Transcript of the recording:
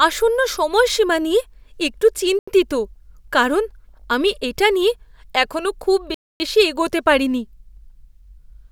আসন্ন সময়সীমা নিয়ে একটু চিন্তিত কারণ আমি এটা নিয়ে এখনো খুব বেশি এগোতে পারিনি।